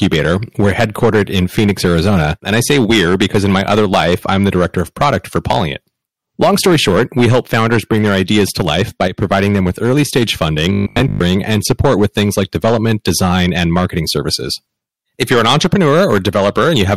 incubator. We're headquartered in Phoenix, Arizona. And I say we're because in my other life, I'm the director of product for Polyient. Long story short, we help founders bring their ideas to life by providing them with early stage funding, mentoring, and support with things like development, design, and marketing services. If you're an entrepreneur or developer and you have